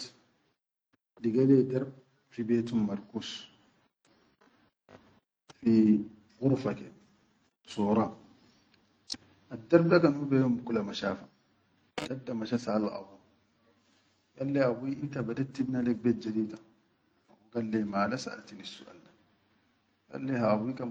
liga darb fi betum maykuz fi qurfa ke, sora, addarb da kan hu be yom kula ma shafa dadda masha saʼal abu, gal le abui inta badet tibna lek bet jadid wa, abu gal le mala saʼaltinissuʼal da gal le ha abui kan